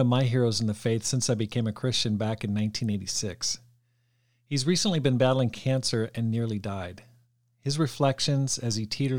of my heroes in the faith since I became a Christian back in 1986. He's recently been battling cancer and nearly died. His reflections as he teetered